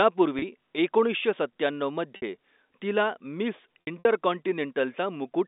यापूर्वी एकोणीसशे सत्त्यान्ननऊ मध्ये तिला मिस इंटरकॉन्टिनेंटलचा मुकूट